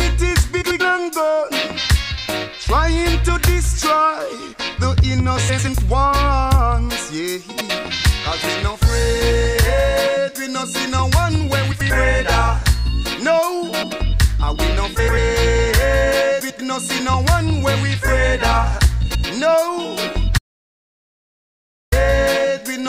with his big long gun, trying to destroy the innocent ones. Yeah, Cause them when we afraid No, afraid. We no